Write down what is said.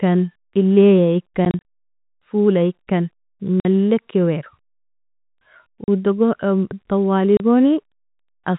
eliaikan, folakian, inmalika iuero tawaligoni